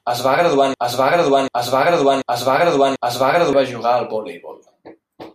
Es va graduar en va jugar al voleibol.